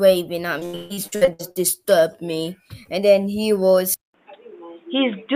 waving at me. He's trying to disturb me. And then he was he's doing